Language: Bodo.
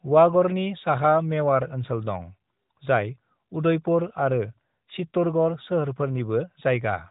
"वागड़नि साहा मेवाड़ ओनसोल दं, जाय उदयपुर आरो चित्तौड़गढ़ सोहोरफोरनिबो जायगा।"